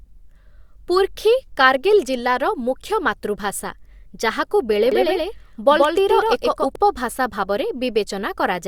ପୁର୍ଖୀ' କାର୍ଗିଲ ଜିଲ୍ଲାର ମୁଖ୍ୟ ମାତୃଭାଷା, ଯାହାକୁ ବେଳେବେଳେ 'ବଲତି'ର ଏକ ଉପଭାଷା ଭାବରେ ବିବେଚନା କରାଯାଏ